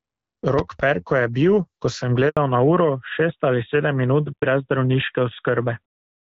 Rok Perko je bil, ko sem gledal na uro, šest ali sedem minut brez zdravniške oskrbe.